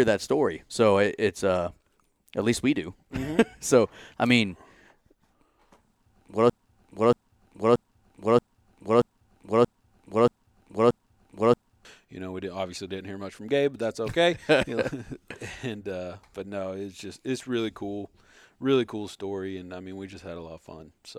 that story? So it, it's uh, at least we do. Mm-hmm. so I mean, what else You know, we did, obviously didn't hear much from Gabe, but that's okay. and uh, but no, it's just it's really cool, really cool story, and I mean, we just had a lot of fun. So